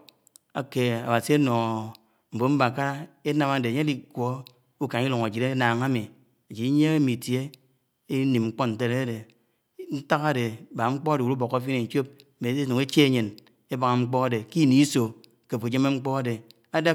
aké Aẃási anoho ḿbon mbakala énam adé ánye áligwo úkan llúng ájid ánnáng ami, ajid iyiehe mmi itie lliniḿ nkpé ñtele adede, ntak ade mbak nkpo ade llúboke fien I chop elanun iche ayen ébahà nkpo ade, ke iniso ke afo ajem nkpo áde ádehé